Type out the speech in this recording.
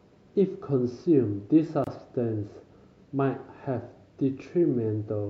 if consumed these substance might have detrimental